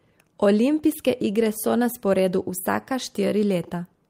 Olimpijske igre so na sporedu vsaka štiri leta ...